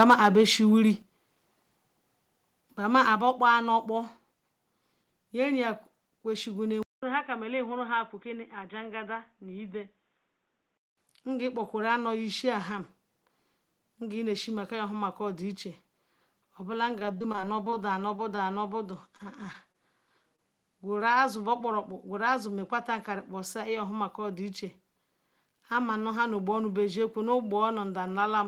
belan oyin rumuba ekwumisi ayinren